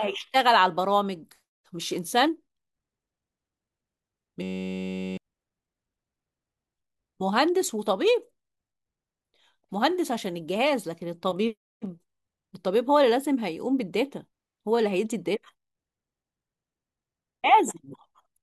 هيشتغل على البرامج مش انسان مش مهندس وطبيب مهندس عشان الجهاز لكن الطبيب الطبيب هو اللي لازم هيقوم بالداتا هو اللي هيدي الداتا لازم